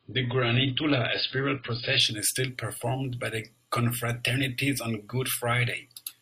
The granitula, a spiral procession, is still performed by the confraternities on Good Friday.